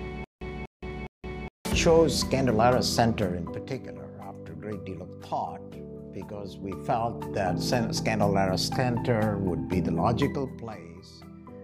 chose Skandalaris Center in particular after a great deal of thought because we felt that Skandalaris Center would be the logical place